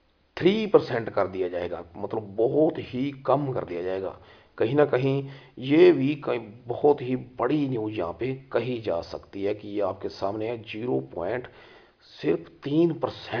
three percent कर दिया जाएगा मतलब बहुत ही कम कर दिया जाएगा कहीं ना कहीं ये भी कहीं बहुत ही बड़ी न्यूज यहाँ पे कही जा सकती है कि ये आपके सामने है जीरो पॉइंट सिर्फ तीन परसेंट